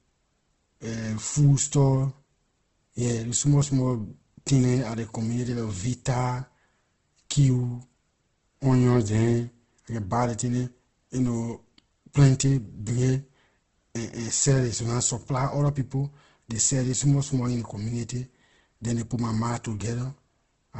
and foodstuff, yeah those small small thing dem at ley community level, vita cube onion dem I can buy those things dem, you know plenty bring and sell it, sometimes supply other people they sell it small small in ley community then ley put my mah together I